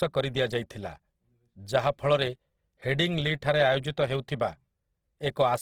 କରିଦିଆଯାଇଥିଲା, ଯାହାଫଳରେ ହେଡ଼ିଂଲିଠାରେ ଆୟୋଜିତ ହେଉଥିବା ଏକ